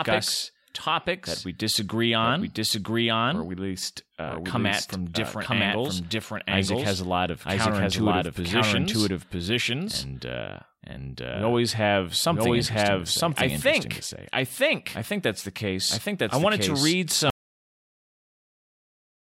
discuss topics that we disagree on, or we at least uh, come at from different angles. Isaac has a lot of counterintuitive positions, and uh, we always have something interesting to say. I think, I think that's the case I wanted to read some